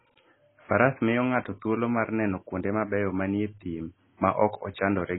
Faras miyo ng'ato thuolo mar neno kuonde mabeyo manie thim maok ochandore